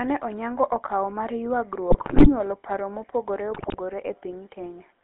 mane Onyango okawo mar yangruok nonyuolo paro mopogore opogore e piny Kenya.